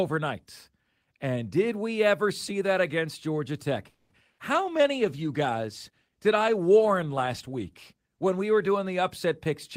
overnight. And did we ever see that against Georgia Tech? How many of you guys did I warn last week when we were doing the upset picks